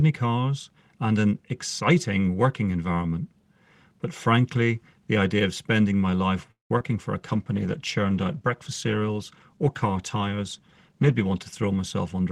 cars, and an exciting working environment. But frankly, the idea of spending my life working for a company that churned out breakfast cereals or car tires made me want to throw myself under